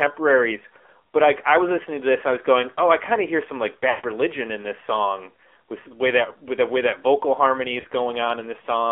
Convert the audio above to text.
contemporaries but I, I was listening to this i was going oh i kind of hear some like bad religion in this song with the way that with the way that vocal harmony is going on in this song